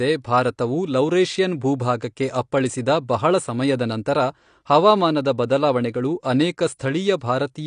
ಭಾರತವು ಲೌರೇಷಿಯನ್ ಭೂಭಾಗಕ್ಕೆ ಅಪ್ಪಳಿಸಿದ ಬಹಳ ಸಮಯದ ನಂತರ, ಹವಾಮಾನದ ಬದಲಾವಣೆಗಳು ಅನೇಕ ಸ್ಥಳೀಯ ಭಾರತೀಯ